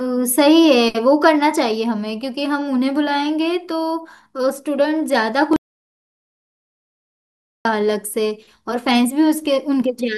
अ, सही है वो करना चाहिए हमें क्योंकि हम उन्हें बुलाएंगे तो स्टूडेंट ज्यादा खुश अलग से और फैंस भी उसके उनके